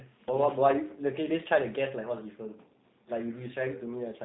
oh uh but okay let's like to guess like what's different like you describe it to me then I try